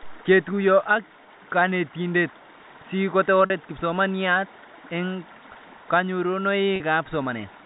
Ketuyo ak kanetindet si kotaret kipsomaniat eng' kanyorunoik ab somanet